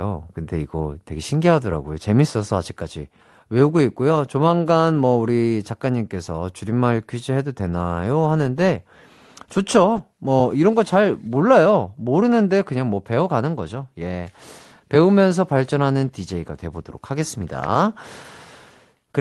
근데 이거 되게 신기하더라고요. 재밌어서 아직까지 외우고 있고요. 조만간 뭐 우리 작가님께서 줄임말 퀴즈 해도 되나요? 하는데 좋죠. 뭐 이런 거 잘 몰라요. 모르는데 그냥 뭐 배워가는 거죠. 예. 배우면서 발전하는 DJ가 돼보도록 하겠습니다.